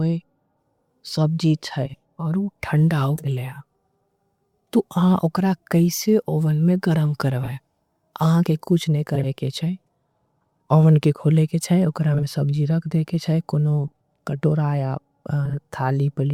कोई सबजी चाहे और उठन्ड आँगे लेया। तो आँगे उकरा कैसे ओवन में गरम करवा है आँखे कुछने करेके छै। ओवन के खो लेके छै उकरा में सबजी रक देखे छै कुणो कटोरा आया। ठाली पिलीट